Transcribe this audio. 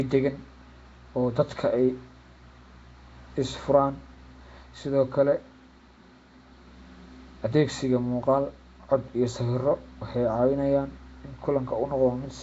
daggan oo dadka ay isfuraan. Sidoo kale, adeegsiga muuqaal, cod, iyo sawirro waxay caawinayaan in kulanka uu noqdo mid si